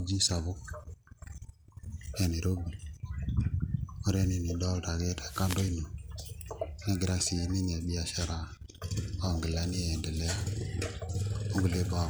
muji sapuk e Nirobi ore enaa enidolta ake tekando ino negira biashara oonkiulani aiendelea onkulie baa